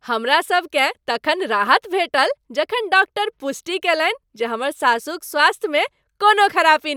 हमरासभकेँ तखन राहत भेटल जखन डाक्टर पुष्टि कयलनि जे हमर सासुक स्वास्थ्यमे कोनो खरापी